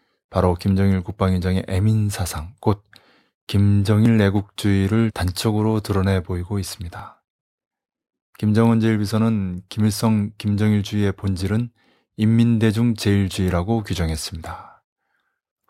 바로 김정일 국방위원장의 애민사상, 곧 김정일 애국주의를 단적으로 드러내 보이고 있습니다. 김정은 제일비서는 김일성 김정일주의의 본질은 인민대중 제일주의라고 규정했습니다.